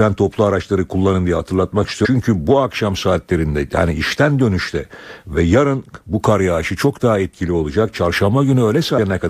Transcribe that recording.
toplu araçları kullanın diye hatırlatmak istiyorum. Çünkü bu akşam saatlerinde yani işten dönüşte ve yarın bu kar yağışı çok daha etkili olacak. Çarşamba günü öğle saatlerine